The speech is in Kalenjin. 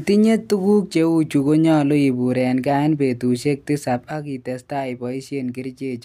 tuguk cheu chu konyalu ipur en gaa eng petusehk tisap ak itestai ipaishen kerche